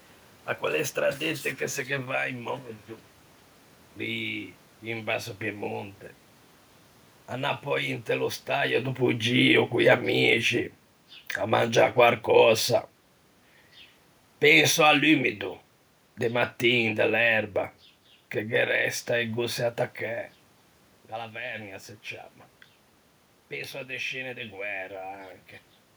A quelle straddette che se ghe va in möto lì in Basso Piemonte, anâ pöi inte l'ostaia dòppo o gio, co-i amixi, à mangiâ quarcösa. Penso à l'umido, de mattin, de l'erba, che ghe resta e gosse attaccæ, galavernia a se ciamma. Penso à de scene de guæra, anche.